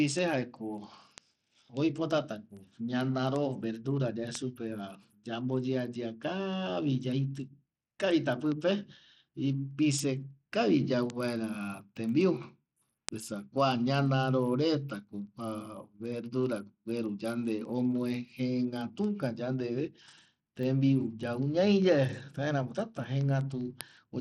ipise jaeko oipotatako ñanaro verdura yae supeva yambo yeayea kavi yaitƚta pƚpe ipise kavi yau vaera tembiu esa ñanaro retako verdurako gueru yande omojengätuka yande tembiu ñaiyae jaeramo täta jengätu